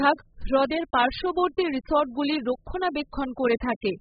হ্রদের পার্শ্ববর্তী রিসর্টগুলির রক্ষণাবেক্ষণ করে থাকে।